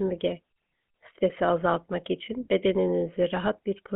Müge. Stresi azaltmak için bedeninizi rahat bir